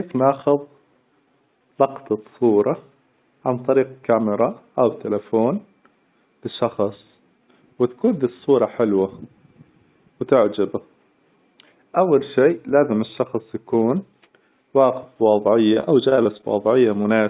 كيف ناخذ لقطة صورة عن طريق كاميرا أو تليفون للشخص وتكون الصورة حلوة وتعجبه؟ أول شيء لازم الشخص يكون واقف بوظعية أو جالس بوظعية مناسبة